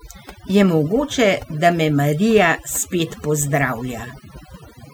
Je mogoče, da me Marija spet pozdravlja?